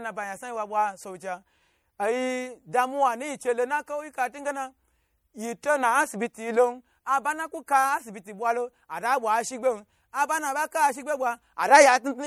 nnaba yi gomnatu wabwa sowokia oyi da damuwa nu nyicheyilo nna kowyika ntin gena yitona asibitin lo abana ku ka asibiti bwalo ata bwa shigben aba na ba ka ashigbe bwa atagye atna tnu